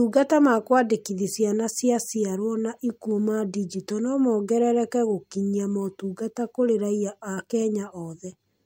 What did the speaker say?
Motungata ma kũandĩkithia ciana cia ciarwo na ikuo ma ndinjito no mongerere gũkinyia motungata kũrĩ raiya a Kenya oothe.